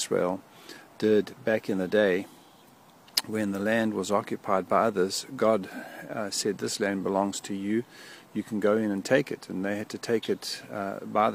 Israel did back in the day when the land was occupied by others, God uh, said, This land belongs to you. You can go in and take it. And they had to take it uh, by the